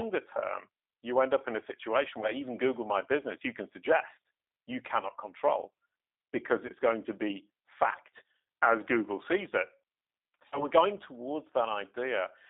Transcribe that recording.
term, you end up in a situation even Google My Business, you can suggest, you cannot control because it's going to be fact as Google sees it. So, going towards that idea.